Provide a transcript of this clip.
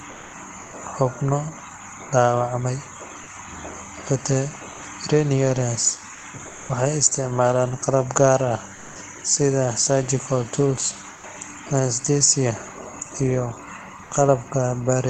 xubno dhaawacmay. Veterinarians waxay isticmaalaan qalab gaar ah sida surgical tools, anesthesia, iyo qalabka